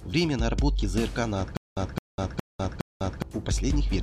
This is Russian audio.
Время наработки ЗРК на отказ у последних версий,